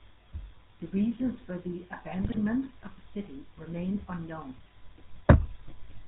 The reasons for the abandonment of the city remain unknown.